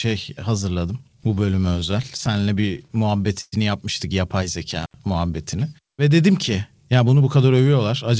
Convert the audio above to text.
şey hazırladım. Bu bölüme özel. Senle bir muhabbetini yapmıştık yapay zeka muhabbetini. Ve dedim ki ya bunu bu kadar övüyorlar.